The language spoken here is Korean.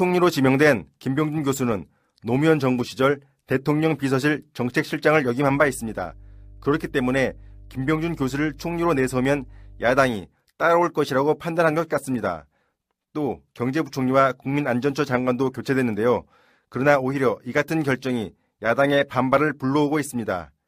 총리로 지명된 김병준 교수는 노무현 정부 시절 대통령 비서실 정책실장을 역임한 바 있습니다. 그렇기 때문에 김병준 교수를 총리로 내세우면 야당이 따라올 것이라고 판단한 것 같습니다. 또 경제부총리와 국민안전처 장관도 교체됐는데요. 그러나 오히려 이 같은 결정이 야당의 반발을 불러오고 있습니다.